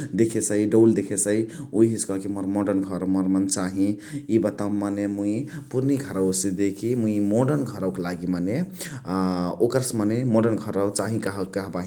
देखेसइ डउल देखेसइ । उहेसे कहके मोर मोडर्न घर मोर मने चाही। इ बतवामा मने मुइ पुरनी घरवासेदेखि मुइ मोडन घरवाक लागि मने ओकरसे मने मोडर्न घरवा चाहि कहबाही